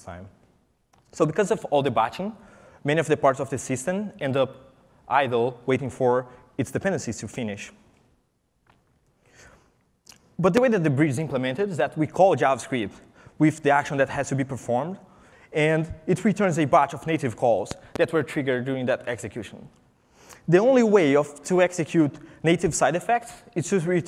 time. So because of all the batching, many of the parts of the system end up idle, waiting for its dependencies to finish. But the way that the bridge is implemented is that we call JavaScript with the action that has to be performed, and it returns a batch of native calls that were triggered during that execution. The only way of, to execute native side effects is to return